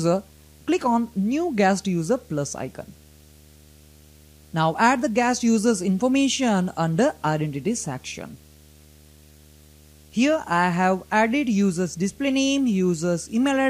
user, click on New Guest User plus icon. Now add the guest user's information under Identity section. Here I have added user's display name, user's email